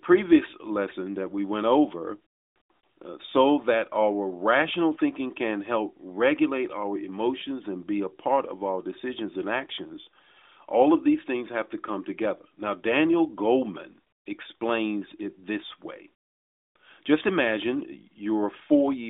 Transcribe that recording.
previous lesson that we went over, uh, so that our rational thinking can help regulate our emotions and be a part of our decisions and actions, all of these things have to come together. Now, Daniel Goleman explains it this way Just imagine you're four